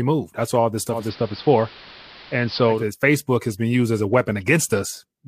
move. That's all this stuff is for. And so the fact that Facebook has been used as a weapon against us